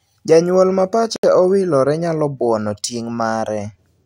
Janyuol ma pache owilore nyalo buono ting' mare.